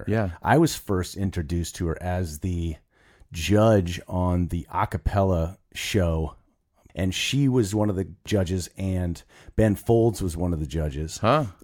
Yeah. I was first introduced to her as the judge on the a cappella show and she was one of the judges and Ben Folds was one of the judges. Huh.